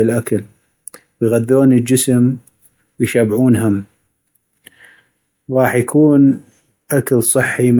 بالاكل ويغذون الجسم ويشبعون وهم غاح يكون أكل صحي